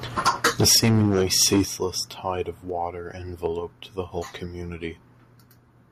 The seemingly ceaseless tide of water enveloped the whole community.